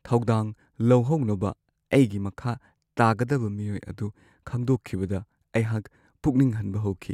ꯊꯧꯗꯥꯡ ꯂꯧꯍꯧꯅꯕ ꯑꯩꯒꯤ ꯃꯈꯥ ꯇꯥꯒꯗꯕ ꯃꯤꯑꯣꯏ ꯑꯗꯨ ꯈꯪꯗꯣꯛꯈꯤꯕꯗ ꯑꯩꯍꯥꯛ ꯄꯨꯛꯅꯤꯡ ꯍꯟꯕ ꯍꯧꯈꯤ꯫